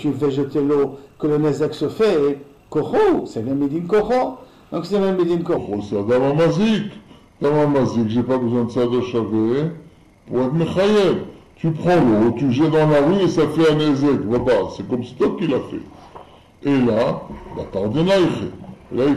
tu fais jeter l'eau que le nez se fait, koho, c'est le midin koho. Donc c'est le midin koho, c'est Adam Mazik. j'ai pas besoin de ça de hein, pour être mechayev. Tu prends l'eau, tu jettes dans la rue et ça fait un nezek. Voilà, c'est comme c'est toi qui l'as fait. Et là, la bah, part Là, il